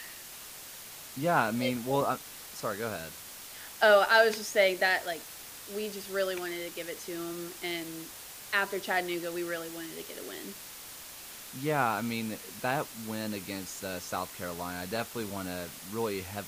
Yeah. I mean, well, I'm sorry, go ahead. Oh, I was just saying that like we just really wanted to give it to him. And after Chattanooga, we really wanted to get a win. Yeah, I mean that win against uh, South Carolina. I definitely want to really heavily